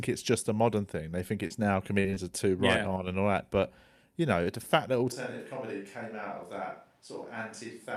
it's just a modern thing. They think it's now comedians are too right yeah. on and all that. But you know, the fact that alternative comedy came out of that sort of anti-Thatcher